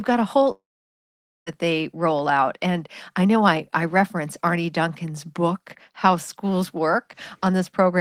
got a whole that they roll out. And I know I, I reference Arne Duncan's book, How Schools Work, on this program